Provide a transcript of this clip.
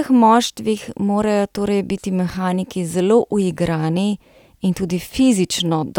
moštvih morajo torej biti mehaniki zelo uigrani in tudi fizično